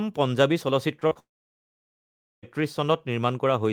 পঞ্জাবী চলচ্চিত্ৰখন ১৯৩৬ চনত নিৰ্মাণ কৰা